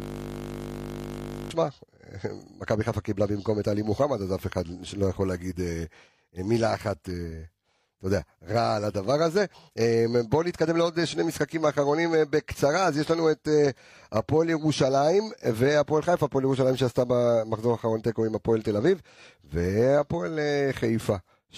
שוויתר תשמע, מכבי חיפה קיבלה במקום את עלי מוחמד, אז אף אחד לא יכול להגיד אה, אה, מילה אחת. אתה יודע, רע על הדבר הזה. בואו נתקדם לעוד שני משחקים האחרונים בקצרה, אז יש לנו את הפועל ירושלים והפועל חיפה, הפועל ירושלים שעשתה במחזור האחרון תיקו עם הפועל תל אביב, והפועל חיפה.